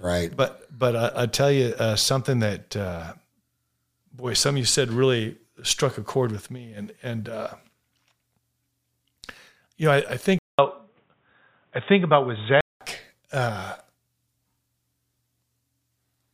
right. But but I, I tell you uh, something that uh, boy, some you said really struck a chord with me, and and uh, you know I, I, think about I think about with Zach. Uh,